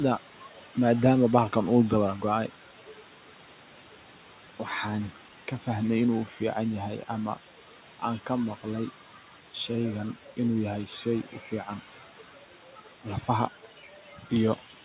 madama bahalkan u dabar go'ay waxan kafahmay inu u ficanyahay ama aan ka maqlay shaygan inu yahay shay u fican lafaha iyo